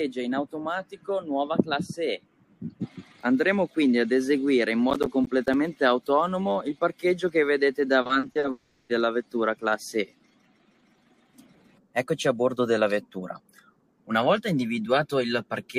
in automatico nuova classe E. Andremo quindi ad eseguire in modo completamente autonomo il parcheggio che vedete davanti a della vettura classe E. Eccoci a bordo della vettura. Una volta individuato il parcheggio